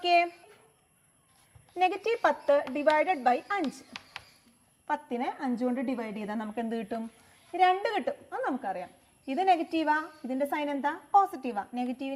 നോക്കിയേ നെഗറ്റീവ് പത്ത് divided by അഞ്ച് പത്തിനെ അഞ്ചുകൊണ്ട് ഡിവൈഡ് ചെയ്താൽ നമുക്ക് എന്ത് കിട്ടും രണ്ട് കിട്ടും അത് നമുക്കറിയാം ഇത് നെഗറ്റീവാ ഇതിൻ്റെ സൈൻ എന്താ പോസിറ്റീവാ നെഗറ്റീവിനെ